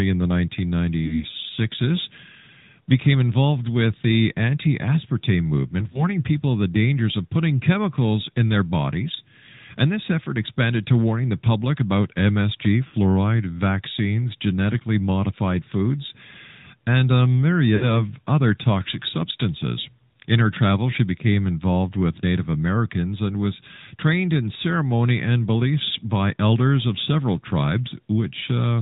in the 1996s, became involved with the anti aspartame movement, warning people of the dangers of putting chemicals in their bodies and this effort expanded to warning the public about MSG, fluoride, vaccines, genetically modified foods, and a myriad of other toxic substances. In her travel, she became involved with Native Americans and was trained in ceremony and beliefs by elders of several tribes, which uh,